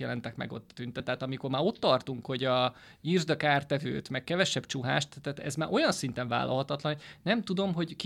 jelentek meg ott a tüntetésen, tehát amikor már ott tartunk, hogy a írd a kártevőt, meg kevesebb csuhást, tehát ez már olyan szinten vállalhatatlan, hogy nem tudom, hogy ki